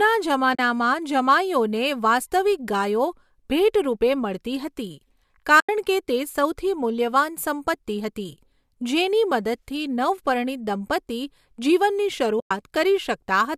જમાનામાં જમાઈઓને વાસ્તવિક ગાયો ભેટ રૂપે મળતી હતી કારણ કે તે સૌથી મૂલ્યવાન સંપત્તિ હતી, જેની મદદથી નવપરિણીત દંપતી જીવનની શરૂઆત કરી શકતા